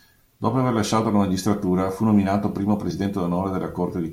Dopo aver lasciato la magistratura fu nominato Primo Presidente d'onore della Corte di